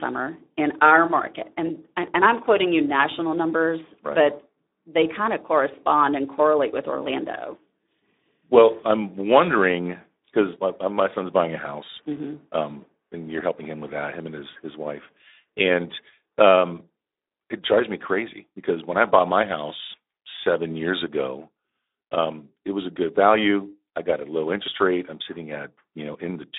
summer in our market. And, and, and I'm quoting you national numbers, right. but they kind of correspond and correlate with Orlando. Well, I'm wondering because my, my son's buying a house, mm-hmm. um, and you're helping him with that, him and his his wife, and um, it drives me crazy because when I bought my house seven years ago, um, it was a good value. I got a low interest rate. I'm sitting at you know in the